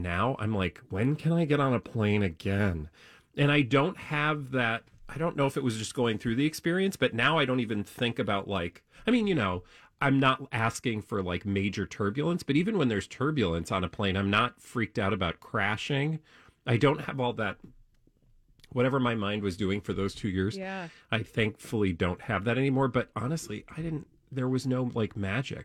now I'm like, when can I get on a plane again? And I don't have that I don't know if it was just going through the experience, but now I don't even think about like, I mean, you know, I'm not asking for like major turbulence, but even when there's turbulence on a plane, I'm not freaked out about crashing. I don't have all that whatever my mind was doing for those 2 years. Yeah. I thankfully don't have that anymore, but honestly, I didn't there was no like magic.